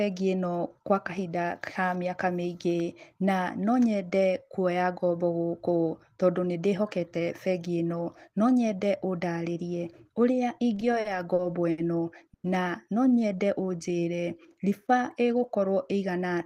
bengi ĩno kwa kahinda ka mĩaka mĩingĩ, na no nyende kuoya ngombo gũkũ tondũ nĩ ndĩhokete bengi ĩno, no nyende ũndarĩrie ũrĩa ingĩoya ngombo ĩno, na no nyende ũnjĩre riba ĩgũkorwo ĩigana